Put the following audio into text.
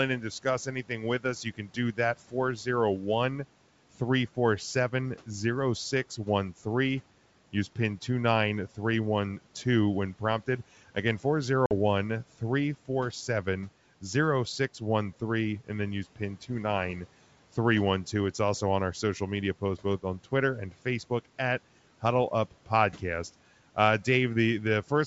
in and discuss anything with us, you can do that 401 Three four seven zero six one three. 0613. Use pin 29312 when prompted. Again, 401 347 0613, and then use pin 29312. It's also on our social media posts, both on Twitter and Facebook at Huddle Up Podcast. Uh, Dave, the, the first